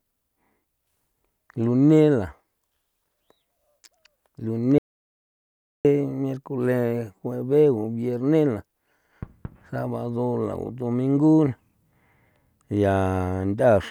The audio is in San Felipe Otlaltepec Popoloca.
lune la lune, marte, miercole, jueve o vierne la sábado la o domingu ya ntha'a